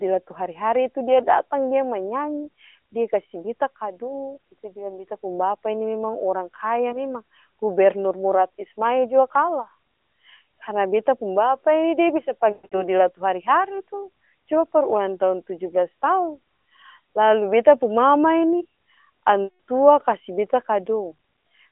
latuharihari itu dia datang dia manyanyi, dia kasi beta kado, beta bilang beta pung bapa ini memang orang kaya memang, gubernur murat ismail jua kala karna beta pung bapa ini dia bisa panggel dody latuharhari tuh cuma par ulang tahun tuju blas taong, lalu beta pung mama ini antua kasi beta kado,